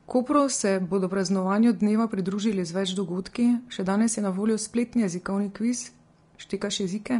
V Kopru se bodo praznovanju dneva pridružili z več dogodki, še danes je na voljo spletni jezikovni kviz Štekaš jezike?